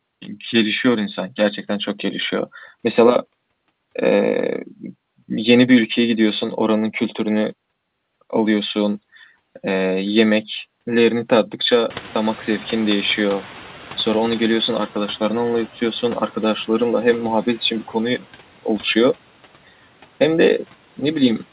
gelişiyor insan. Gerçekten çok gelişiyor. Mesela eee, yeni bir ülkeye gidiyorsun, oranın kültürünü alıyorsun, Ee, yemeklerini tattıkça damak zevkin değişiyor. Sonra onu geliyorsun arkadaşlarına anlatıyorsun. Arkadaşlarınla hem muhabbet için bir konu oluşuyor. Hem de ne bileyim